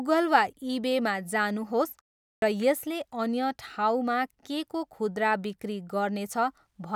Google वा इबेमा जानुहोस् र यसले अन्य ठाउँमा केको खुद्रा बिक्री गर्नेछ